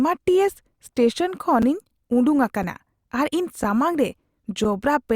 ᱟᱨ T S station ᱠᱷᱚᱱ ᱤᱧ ᱩᱰᱩᱠ ᱟᱠᱟᱱᱟ ᱟᱨ ᱤᱧ ᱥᱟᱢᱟᱝ ᱨᱮ ᱡᱚᱵᱽᱨᱟ